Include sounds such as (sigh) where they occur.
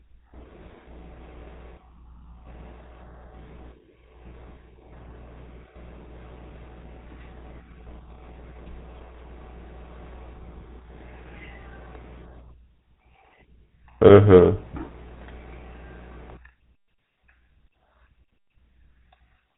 (laughs) Aham.